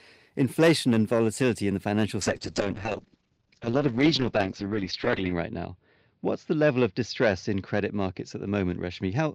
Inflation and volatility in the financial sector don't help. A lot of regional banks are really struggling right now. What's the level of distress in credit markets at the moment, Reshmi? How,